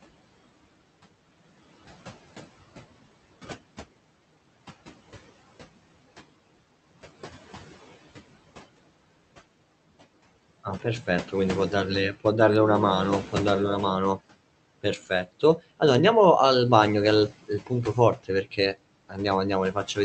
Ah, perfetto, quindi può darle, può darle una mano, può darle una mano. Perfetto. Allora andiamo al bagno, che è il, il punto forte, perché andiamo, andiamo, le faccio